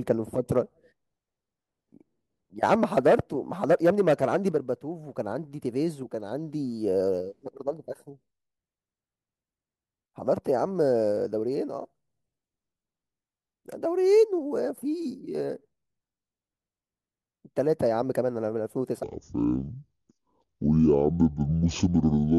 كانوا في فتره يا عم حضرته ما حضرت يا ابني ما كان عندي برباتوف وكان عندي تيفيز وكان عندي آه، رونالدو في اخره حضرت يا عم آه، دوريين اه دوريين وفي ثلاثة يا عم كمان انا من 2009 فاهم قول يا عم بالموسم رونالدو